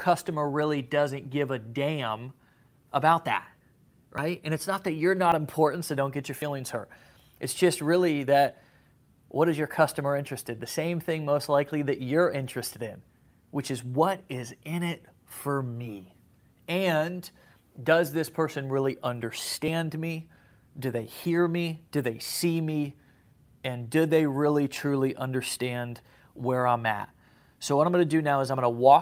customer really doesn't give a damn about that, right? And it's not that you're not important, so don't get your feelings hurt. It's just really that what is your customer interested? The same thing most likely that you're interested in which is what is in it for me? And does this person really understand me? Do they hear me? Do they see me? And do they really truly understand where I'm at? So, what I'm going to do now is I'm going to walk